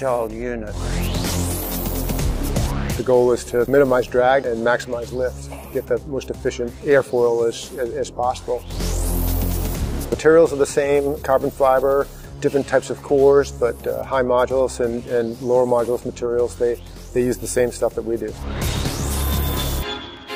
agile unit. The goal is to minimize drag and maximize lift, get the most efficient airfoil as, as, possible. Materials are the same, carbon fiber, different types of cores, but uh, high modulus and, and lower modulus materials, they, they use the same stuff that we do.